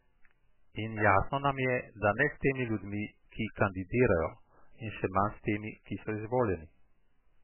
In jasno nam je, da ne s temi ljudmi, ki kandidirajo, in še manj s temi, ki so izvoljeni.